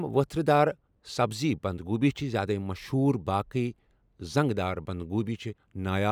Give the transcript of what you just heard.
ؤتھٕر دار، سَبٕز بَنٛدگوٗپی چھِ زیادے مَشہوٗر باقٕے زَنٛگہٕ دار بَنٛدگوٗپی چھِ نایاب